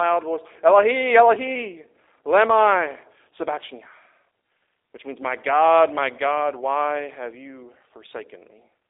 loud voice, Elohi, Elohi, Lamai, Sabachthani, which means, My God, my God, why have you forsaken me?